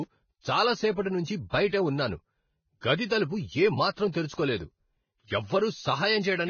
చాలా సేపటినుంచి బయటే ఉన్నాను, గది తలుపు ఏమాత్రం తెరుచుకోలేదు. ఎవ్వరు సహాయం చెయ్యడానికి